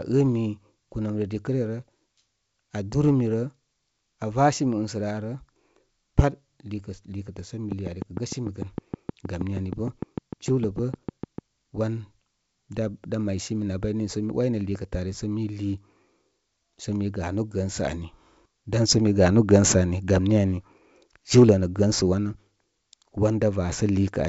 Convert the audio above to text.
ɨ́ mi kunəm və dikə’ ryə rəī aa durmi rə’ aa vasimi ún sə rə aa rə’ aa vasimi ún sə rə aa rə’ pat lìì kə, lìì kətə sə mì lìì ari kə’ gəsimì gə. Fam ni ari bə’ jiwlə bə’ wan da’, da’ maysími nàbay nìì sə mi waynə lìì kə̄ tə̀ ari sə mīn líí sə mi ganul gərsə̀ ari, dan sə mí ganu gəənsə̀ ani. Gam ni ani jiwlə nə gərsə’ wamə wam da’ vasa’ lììkə